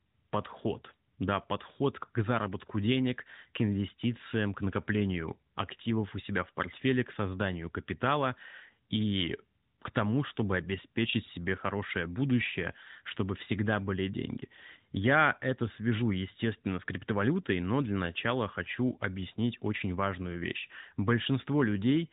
подход. Да, подход к заработку денег, к инвестициям, к накоплению активов у себя в портфеле, к созданию капитала и к тому, чтобы обеспечить себе хорошее будущее, чтобы всегда были деньги. Я это свяжу, естественно, с криптовалютой, но для начала хочу объяснить очень важную вещь. Большинство людей